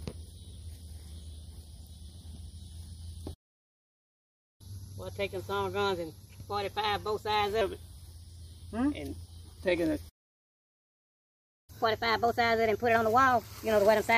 Taking will take them song and 45 both sides of it. Hmm? And taking the 45 both sides of it and put it on the wall, you know, the way them sides